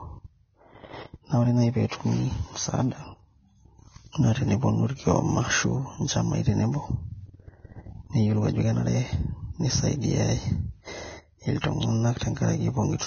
naa ore naai pee etumi musaada naa teneponu irkioma ashu onchamai tenebo neyiolou ajo kenare nisaidiae iltung'anak tenkaraki epong'ito